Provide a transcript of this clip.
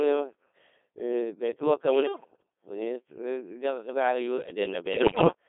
yo be tuwa kemən no wuni jəg naago yoi a den a benənmɔ